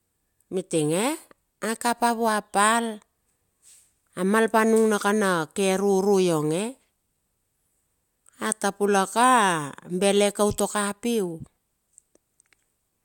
mitinge, a kapa vo pal a mal pa nung nakana keruru ionge a topulok ka bele ko uto ka piu.